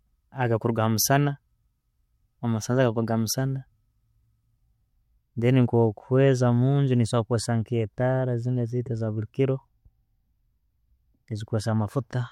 agakuruga hamusana, amasanyaraze agakuruka hamusana. Then nko kuweza munju, nensobora kukozesa zinu etaara zo kuweza munju ezaitu ezabulikiro, ezikizesa amafuta